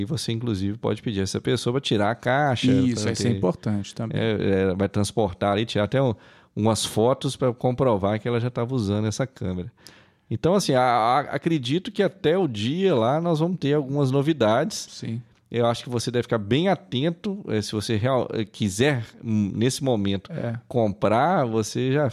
você, inclusive, pode pedir essa pessoa para tirar a caixa. Isso, isso é importante também. É, é, vai transportar e tirar até um, umas fotos para comprovar que ela já estava usando essa câmera. Então, assim, a, a, acredito que até o dia lá nós vamos ter algumas novidades. Sim eu acho que você deve ficar bem atento. Eh, se você real, eh, quiser, hum, nesse momento, é. comprar, você já